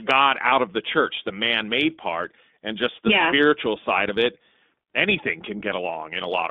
God out of the church, the man made part, and just the yeah. spiritual side of it, anything can get along in a lot